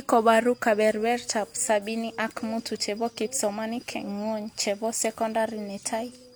kobaru kebebertaab sabini ak mutu chebo kipsomanink eng ngwony chebo sokondar netai?